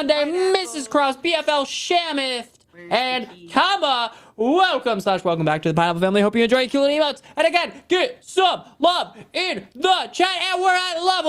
Sunday, Mrs. Cross, BFL Shamith, and Kama welcome slash welcome back to the Pineapple Family. Hope you enjoy killing emotes. And again, get some love in the chat. And we're at